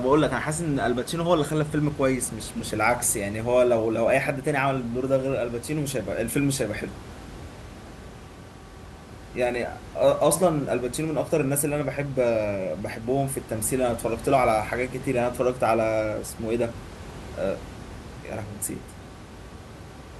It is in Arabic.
بقول لك انا حاسس ان الباتشينو هو اللي خلى فيلم كويس مش مش العكس يعني هو لو لو اي حد تاني عمل الدور ده غير الباتشينو مش هيبقى الفيلم مش هيبقى حلو يعني أ- اصلا الباتشينو من اكتر الناس اللي انا بحب بحبهم في التمثيل انا اتفرجت له على حاجات كتير يعني أنا اتفرجت على اسمه ايه ده آه، يا لهوي نسيت